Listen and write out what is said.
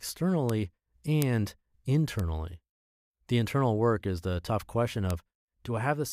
externally and internally. The internal work is the tough question of do I have the